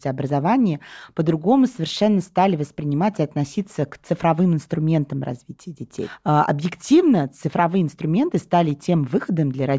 образования, по-другому совершенно стали воспринимать и относиться к цифровым инструментам развития детей. А, объективно цифровые инструменты стали тем выходом для